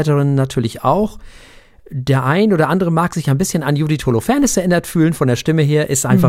natürlich auch. Der ein oder andere mag sich ein bisschen an Judy Tolofanis erinnert fühlen, von der Stimme her. Ist einfach